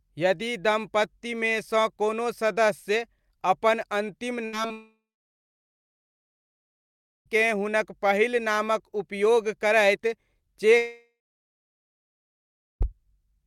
यदि दम्पतिमे सँ कोनो सदस्य अपन अन्तिम नाम व्यक्तिकेँ हुनक पहिल नामक उपयोग करैत चेककेँ